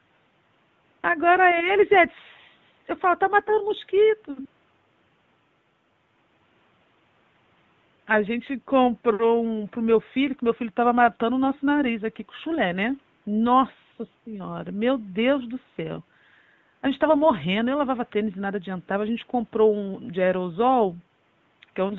Agora é eles é tss. Eu falo, tá matando mosquito. A gente comprou um pro meu filho, que meu filho tava matando o nosso nariz aqui com chulé, né? Nossa Senhora, meu Deus do céu. A gente tava morrendo, eu lavava tênis e nada adiantava. A gente comprou um de aerosol, que é um